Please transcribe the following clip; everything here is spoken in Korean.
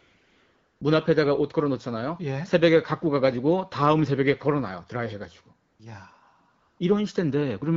문 앞에다가 옷 걸어 놓잖아요. 예. 새벽에 갖고 가가지고 다음 새벽에 걸어놔요. 드라이 해가지고. 야. 이런 시대인데 그러면